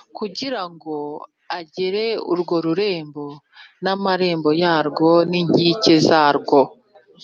kugira ngo agere urwo rurembo n’amarembo yarwo n’inkike zarwo.